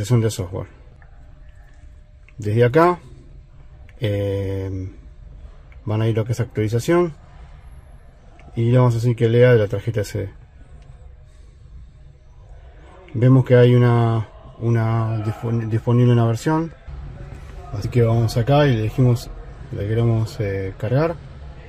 de software desde acá van a ir a lo que es actualización y vamos a decir que lea de la tarjeta SD vemos que hay una, una disponible una versión así que vamos acá y elegimos la que queremos eh, cargar